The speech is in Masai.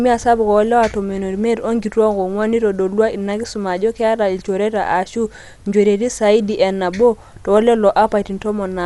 sapuk oolewa 15% onkituak 4% neitodolua ina kisuma ajo keeta ilchorueti aashu inchorueti zaidi e nabo toolelo apaitin tomon